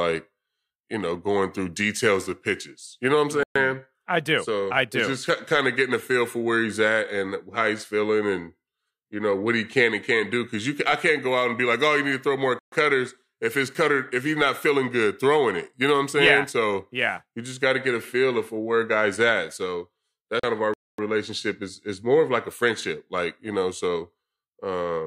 like you know, going through details of pitches. You know what I'm mm-hmm. saying? I do. So I do. Just kind of getting a feel for where he's at and how he's feeling, and you know what he can and can't do. Because you, I can't go out and be like, oh, you need to throw more cutters. If his cutter, if he's not feeling good, throwing it. You know what I'm saying? Yeah. So yeah, you just got to get a feel of for where guys at. So that's kind of our relationship is is more of like a friendship, like you know. So um